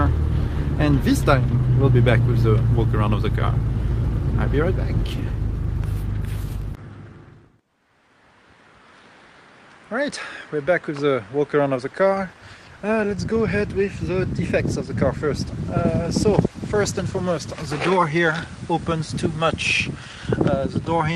and this time we'll be back with the walk around of the car. I'll be right back. Alright, we're back with the walk around of the car. Uh, let's go ahead with the defects of the car first. Uh, so, first and foremost, the door here opens too much. Uh, the door hinge would